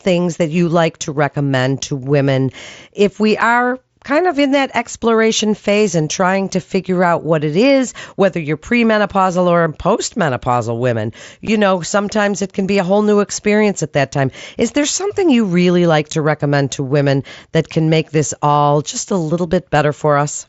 things that you like to recommend to women if we are kind of in that exploration phase and trying to figure out what it is, whether you're premenopausal or postmenopausal women. You know, sometimes it can be a whole new experience at that time. Is there something you really like to recommend to women that can make this all just a little bit better for us?